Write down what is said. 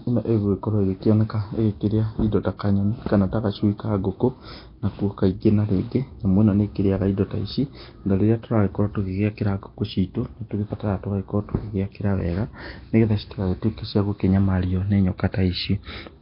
ino ĩgũkĩoneka ĩkĩrĩa indo ta kanyonĩ kana ta gacũĩ ka ngũkũ nakũo kaĩngĩ na rĩngĩ, nyamũ ĩno nĩ ĩkĩrĩaga indo ta ici na rĩrĩa tũragĩkorwo tũgĩakĩra ngũkũ, ciito nĩ tũrabatara tũgakĩrwo tũkĩgĩcĩakara wega nĩ getha citagĩtũeke cĩa kũnyamarĩo nĩ nyoka ta ici.